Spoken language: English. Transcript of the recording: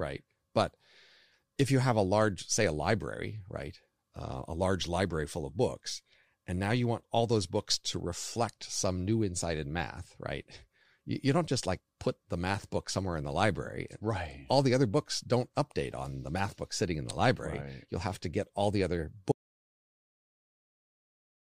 right? But if you have a large, say, a library, right, uh, a large library full of books, and now you want all those books to reflect some new insight in math, right? You, you don't just like put the math book somewhere in the library, right? All the other books don't update on the math book sitting in the library. Right. You'll have to get all the other response